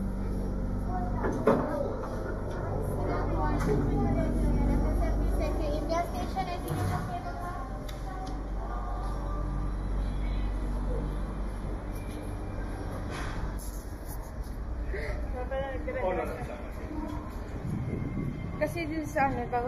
Indian station, I think it's okay. sa amin, bago